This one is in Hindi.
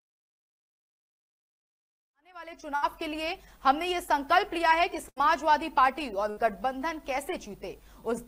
अखिलेश यादव ने अपने बयान में कहा है कि आने वाले चुनाव के लिए हमने ये संकल्प लिया है कि समाजवादी पार्टी और गठबंधन कैसे जीते उस